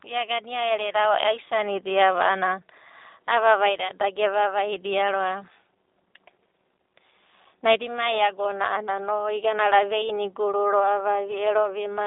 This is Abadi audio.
Ia agana ia ereda aisinidiava a'ana a'a vavaida a'adada da gevavaida roava. Naida emai agonai a'ana iganaro'a veinai iguru ro'ava vi ero vimai